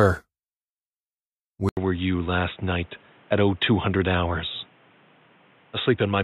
Where were you last night at 0200 hours? Asleep in my